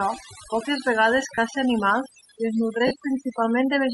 poques vegades caça animals i es nodreix principalment de